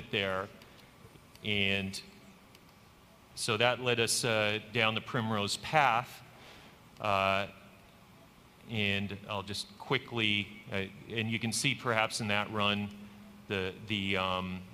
there. And so that led us uh, down the primrose path. Uh, and I'll just quickly, uh, and you can see perhaps in that run, the, the um,